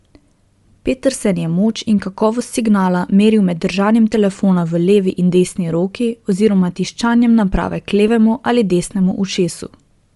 Petersen je moč in kakovost signala meril med držanjem telefona v levi in desni roki oziroma tiščanjem naprave k levemu ali desnemu ušesu.